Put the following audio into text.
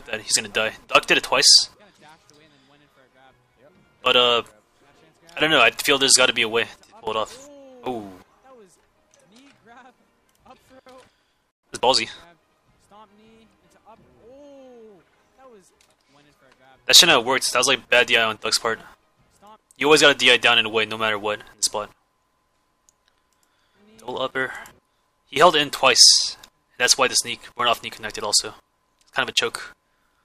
that, he's gonna die. Duck did it twice. But uh, I don't know. I feel there's got to be a way to pull it off. Oh, this is ballsy. That shouldn't have worked. That was like bad DI on Duck's part. You always got a DI down in the way, no matter what, in the spot. Double upper. He held it in twice that's why the sneak, off knee connected also. It's kind of a choke.